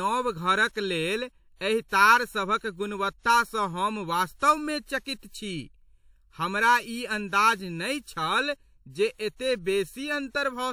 नव घरक लेल एहि तार सभक गुणवत्तासँ हम वास्तवमे चकित छी। हमरा ई अन्दाज नहि छल जे एते बेसी अन्तर भऽ